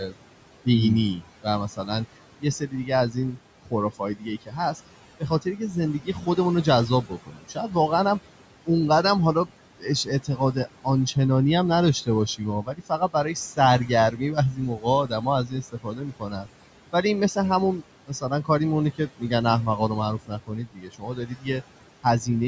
دینی و مثلا یه سری دیگه از این خرافه های دیگه ای که هست به خاطری که زندگی خودمون رو جذاب بکنیم شاید واقعا هم اونقدر هم حالا بهش اعتقاد آنچنانی هم نداشته باشیم ولی فقط برای سرگرمی بعضی موقع آدما از این استفاده میکنن ولی این مثل همون مثلا کاری مونه که میگن احمقا رو معروف نکنید دیگه شما دارید یه هزینه